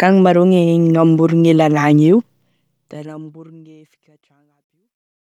ma rô e mamorogny lalagny io da la mamorogny gne figadragny aby io